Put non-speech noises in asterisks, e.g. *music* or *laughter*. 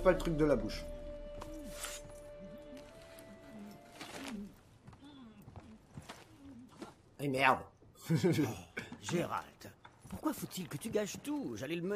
pas le truc de la bouche. Et eh, merde *laughs* Gérald, pourquoi faut-il que tu gâches tout J'allais le mener